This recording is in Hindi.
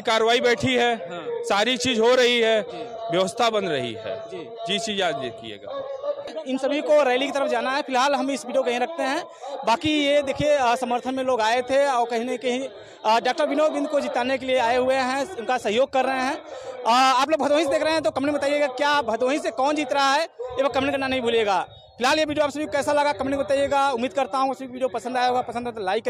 कार्रवाई बैठी है हाँ। सारी चीज हो रही है व्यवस्था बन रही है जी चीज याद देखिएगा इन सभी को रैली की तरफ जाना है फिलहाल हम इस वीडियो कहीं रखते हैं बाकी ये देखिए समर्थन में लोग आए थे और कहीं ना कहीं डॉक्टर विनोद बिंद को जिताने के लिए आए हुए हैं उनका सहयोग कर रहे हैं आप लोग भदोही से देख रहे हैं तो कमेंट बताइएगा क्या भदोही से कौन जीत रहा है ये कमेंट करना नहीं भूलिएगा फिलहाल ये वीडियो आप सभी को कैसा लगा कमेंट बताइएगा उम्मीद करता हूँ सभी वीडियो पसंद आया होगा पसंद आया तो लाइक